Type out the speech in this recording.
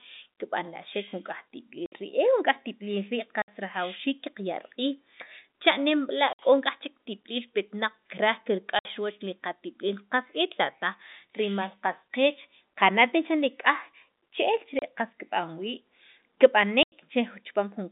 kib'anla'xek jun k'aj tib'iliil rii' e k'aj rib'iliil rii' qas rajawxiik qaya' riq'iij cha'nem b'la' k'o nik'yaj chek tib'iliil petnaq kiraj kirk'ax riwach qatib'iliil qas etla' taj rimal qas qeech qana't ne chiran li k'aj che'el chire' kib'an wii' kib'anek che chipaam jun